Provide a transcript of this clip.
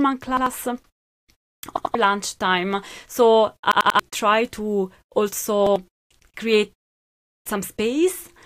class over lunchtime. So I try to also create some space